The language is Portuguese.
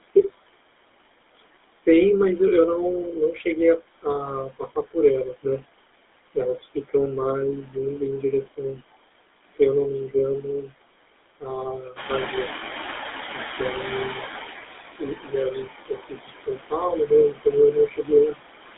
te- tem, mas eu eu não, não cheguei a, a passar por elas, né? Elas ficam mais indo em direção, se eu não me engano, à Bahia. Então, E, e aí eu fui de São Paulo, né? Então eu não cheguei a,